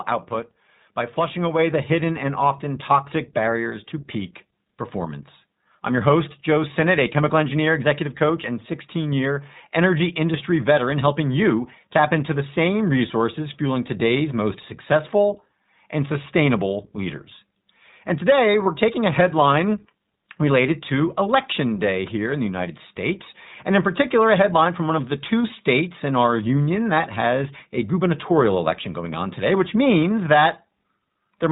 output by flushing away the hidden and often toxic barriers to peak performance. I'm your host, Joe Sinnott, a chemical engineer, executive coach, and 16 year energy industry veteran, helping you tap into the same resources fueling today's most successful and sustainable leaders. And today we're taking a headline related to election day here in the United States, and in particular, a headline from one of the two states in our union that has a gubernatorial election going on today, which means that there